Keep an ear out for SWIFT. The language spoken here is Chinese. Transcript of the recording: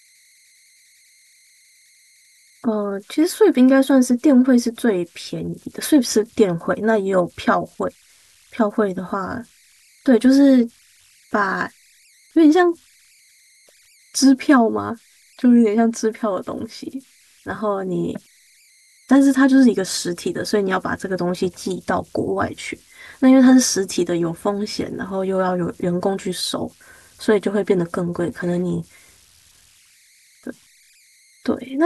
呃，其实 s w 应该算是电汇是最便宜的 s w 是电汇，那也有票汇。票汇的话，对，就是把有点像支票吗？就有点像支票的东西。然后你，但是它就是一个实体的，所以你要把这个东西寄到国外去。那因为它是实体的，有风险，然后又要有员工去收，所以就会变得更贵。可能你。对，那